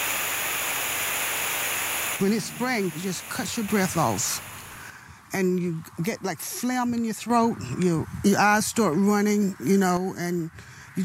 When it's spring, it just cuts your breath off and you get like phlegm in your throat, your, your eyes start running, you know, and you